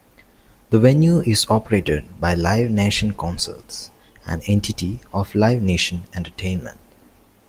The venue is operated by Live Nation Concerts, an entity of Live Nation Entertainment.